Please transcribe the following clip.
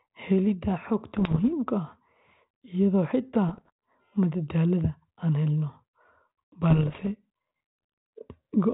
helidda xogta muhiimka ah, iyo xitaa madadaalada aan helno; balse